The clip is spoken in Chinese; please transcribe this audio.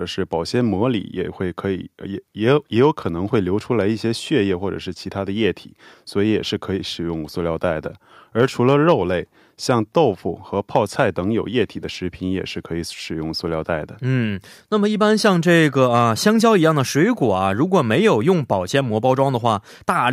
是保鲜膜里，也会可以也也也有可能会流出来一些血液或者是其他的液体，所以也是可以使用塑料袋的。而除了肉类，像豆腐和泡菜等有液体的食品也是可以使用塑料袋的。嗯，那么一般像这个啊香蕉一样的水果啊，如果没有用保鲜膜包装的话，大